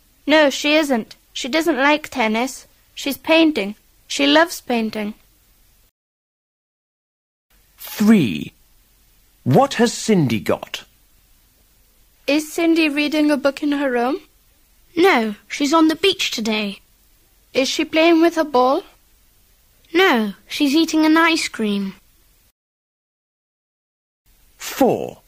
No, she isn't. She doesn't like tennis. She's painting. She loves painting. 3. What has Cindy got? Is Cindy reading a book in her room? No, she's on the beach today. Is she playing with a ball? No, she's eating an ice cream. 4.